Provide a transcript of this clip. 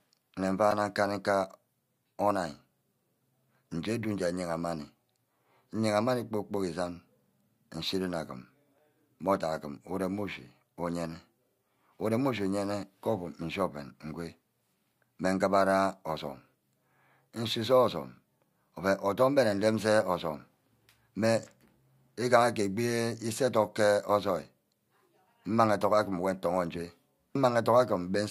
nímvana ke nkani-îka onai. nje adu. nje yara manní nyagha manni kpor-kpork isan nshiren agim. mme othai agim urem ushi uyene. uyreme ushi uyene ke ouum-ouum nshi oven ngwe mme ngubora osume. nshi ke osume odum mbe nnedem ke osume mme igaha ke egbi isey educk ke ojoi. mmang educk agim wey ntogho nje. mmang adock agim mbe